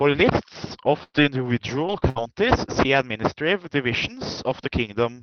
lists of the individual counties, see Administrative divisions of the Kingdom